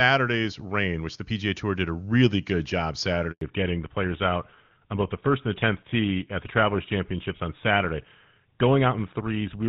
Saturday's rain, which the PGA Tour did a really good job Saturday of getting the players out on both the first and the tenth tee at the Travelers Championships on Saturday. Going out in threes, we